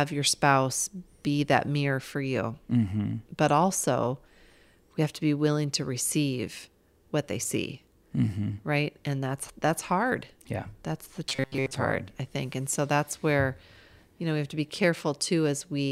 your spouse be that mirror for you. Mm-hmm. But also, we have to be willing to receive what they see mm-hmm. right? And that's that's hard. Yeah, that's the trickier that's part, hard. I think. And so that's where, you know, we have to be careful too as we